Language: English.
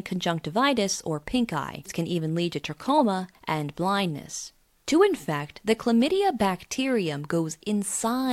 conjunctivitis or pink eye. can even lead to trachoma and blindness to in fact, the chlamydia bacterium goes inside